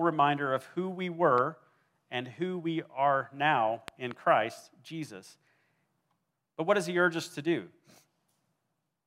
reminder of who we were and who we are now in Christ Jesus. But what does he urge us to do?